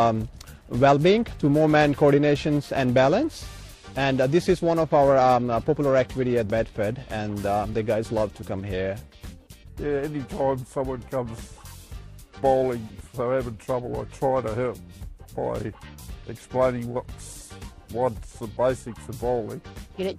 um, well-being to movement coordinations and balance. And uh, this is one of our um, popular activity at the Bedford, and uh, the guys love to come here. Yeah, anytime someone comes bowling, if they're having trouble, I try to help by explaining what's what's the basics of bowling. Get